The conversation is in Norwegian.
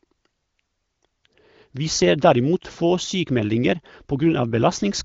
- Vi ser derimot få sykemeldinger på grunn av belastningsskader